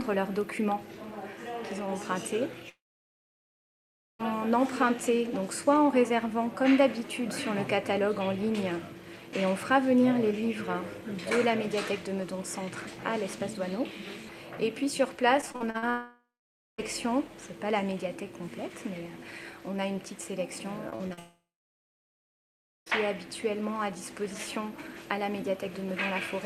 leurs documents qu'ils ont empruntés. en emprunter, donc soit en réservant comme d'habitude sur le catalogue en ligne, et on fera venir les livres de la médiathèque de Meudon Centre à l'espace Doineau et puis sur place, on a sélection, Ce n'est pas la médiathèque complète, mais euh, on a une petite sélection. On qui est habituellement à disposition à la médiathèque de Meudon-la-Forêt